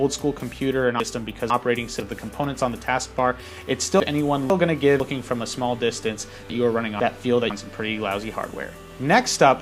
old school computer and operating system because of the components on the taskbar, it's still gonna give anyone looking from a small distance that feel that you are running on some pretty lousy hardware. Next up